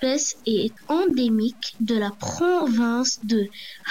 espèce est endémique de la province de Hà